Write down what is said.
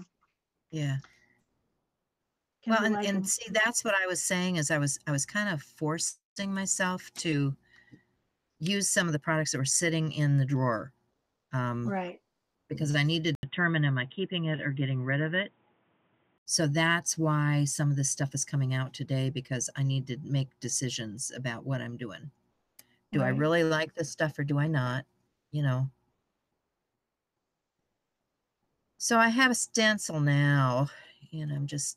Yeah. Can well, and, like and see, that's what I was saying is I was I was kind of forcing myself to use some of the products that were sitting in the drawer um, right. Because I need to determine am I keeping it or getting rid of it. So that's why some of this stuff is coming out today because I need to make decisions about what I'm doing. Do right. I really like this stuff or do I not? You know. So I have a stencil now and I'm just